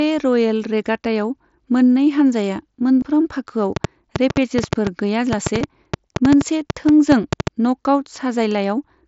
रयेल रेगाटायाव, मोन्नै हानजाया मोनफ्रोम फाखोआव रेपेचेजफोर गैयालासे मोनसे थोंजों न'कआउट साजायलायाव